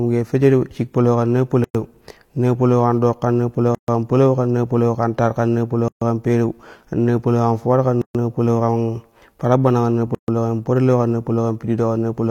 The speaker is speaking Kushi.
gee fejereu, shik palau kan naa palau. Naa palau kan ɗok, kan naa palau kan palau, kan naa palau kan tat, kan naa palau kan pereu, kan naa palau kan fuwat, kan naa palau kan paragbanang, kan naa palau kan parilau, kan naa palau kan